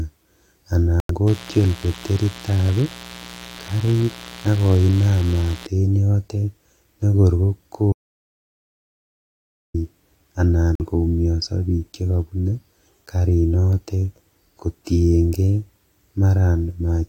maat anan kotiol beteritab ii karit ak koinam maat en yotet nekor kokoseni bik anan koumiosok bik chekobune karinotet kotiengee maran